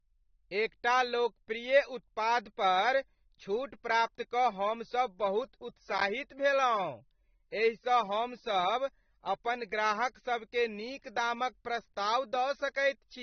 एकटा लोकप्रिय उत्पाद पर छूट प्राप्त कऽ हमसभ बहुत उत्साहित भेलहुँ, एहिसँ हमसभ अपन ग्राहकसभकेँ नीक दामक प्रस्ताव दऽ सकैत छी।